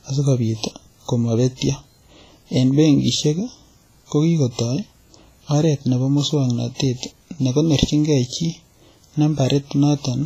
sikobit komapetyo eng' bengishek kokikotoi oret nebo muswong'notet nekonorchingei chi nambarit noton